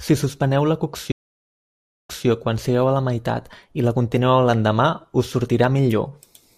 Si suspeneu la cocció quan sigueu a la meitat i la continueu l'endemà, us sortirà millor.